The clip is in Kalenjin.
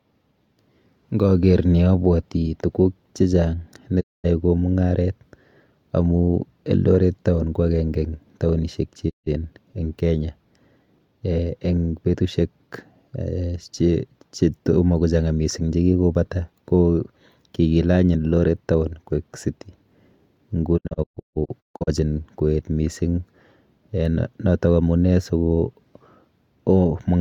Ng'oker nii obwoti tukuk chechang, netai ko mung'aret amuun Eldoret town ko akeng'e en taonishek cheechen en Kenya, en betushek chetomo kochang'a mising chekikobata ko kikilonye lorit town koik city, ng'unon kokochin koet mising, en noton ko amunee sikowoo